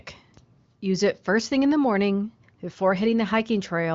Use it first thing in the morning, before hitting the hiking trails,